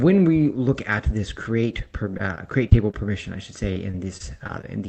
when we look at this create per, uh, create table permission, I should say, in this uh, in